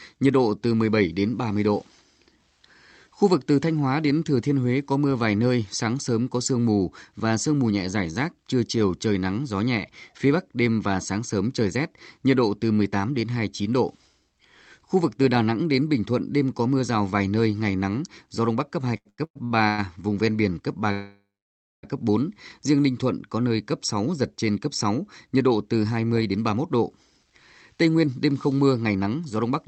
nhiệt độ từ 17 đến 30 độ. Khu vực từ Thanh Hóa đến Thừa Thiên Huế có mưa vài nơi, sáng sớm có sương mù và sương mù nhẹ rải rác, trưa chiều trời nắng gió nhẹ, phía Bắc đêm và sáng sớm trời rét, nhiệt độ từ 18 đến 29 độ. Khu vực từ Đà Nẵng đến Bình Thuận đêm có mưa rào vài nơi, ngày nắng, gió đông bắc cấp 2 cấp 3, vùng ven biển cấp 3 cấp 4, riêng Ninh Thuận có nơi cấp 6 giật trên cấp 6, nhiệt độ từ 20 đến 31 độ. Tây Nguyên đêm không mưa, ngày nắng, gió đông bắc